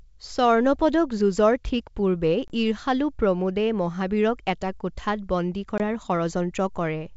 স্বৰ্ণ পদক যুঁজৰ ঠিক পূৰ্বে, ঈৰ্ষালু প্ৰমোদে মহাবীৰক এটা কোঠাত বন্দী কৰাৰ ষড়যন্ত্ৰ কৰে।